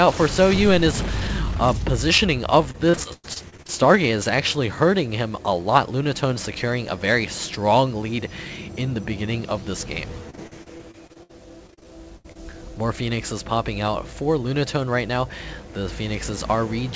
out for Soyu and his uh, positioning of this Stargate is actually hurting him a lot. Lunatone securing a very strong lead in the beginning of this game. More Phoenixes popping out for Lunatone right now. The Phoenixes are